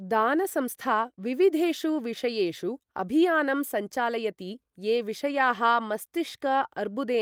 दान संस्था विविधेषु विषयेषु अभियानं सञ्चालयति ये विषयाः मस्तिष्क अर्बुदेन